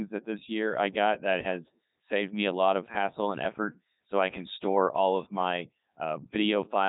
that this year I got that has saved me a lot of hassle and effort. So I can store all of my uh, video